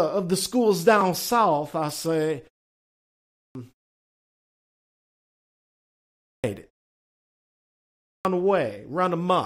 of the schools down south, I say, debilitated. gone away, run amok,